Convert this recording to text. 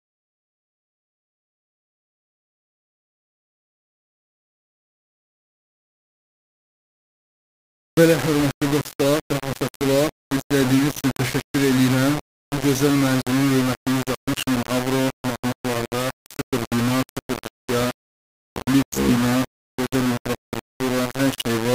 Belə hörmətli dostlar, tamaşaçılar, izlədiyiniz üçün təşəkkür edirəm. Bu gözəl mənzilin qiyməti 160 min avro, Mahmudlarda sıfır bina, sıfır əşya, lüks bina, gözəl infrastruktura, hər şey